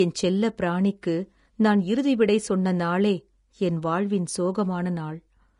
என் செல்லப் பிராணிக்கு நான் இறுதி விடை சொன்ன நாளே என் வாழ்வின் சோகமான நாள்.